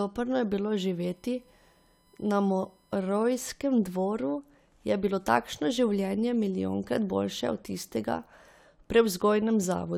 zoprno je bilo živeti na morojskem dvoru, je bilo takšno življenje milijonkrat boljše od tistega v prevzgojnem zavodu.